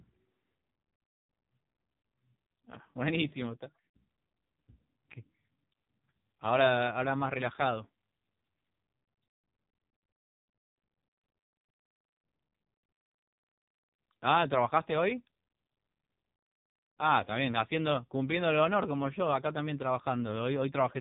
Ah, buenísimo. Ahora, ahora más relajado. Ah, ¿trabajaste hoy? Ah, está bien, haciendo, cumpliendo el honor como yo, acá también trabajando. Hoy, hoy trabajé